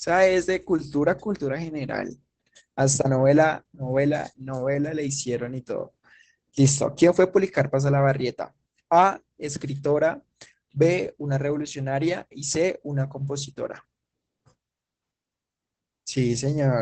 sea, es de cultura, cultura general. Hasta novela, novela, novela le hicieron y todo. Listo. ¿Quién fue Policarpa Salabarrieta? A, escritora, B, una revolucionaria y C, una compositora. Sí, señor,